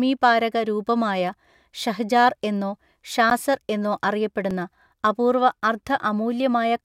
രശ്‌മീപാരക രൂപമായ ഷഹ്ജാർ എന്നോ ഷാസർ എന്നോ അറിയപ്പെടുന്ന അപൂർവ അർദ്ധ അമൂല്യമായ